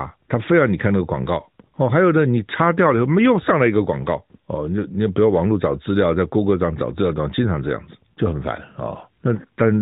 他非要你看那个广告哦。还有呢，你叉掉了，没又上来一个广告哦。你你不要网络找资料，在 Google 上找资料，都经常这样子，就很烦啊。那但是但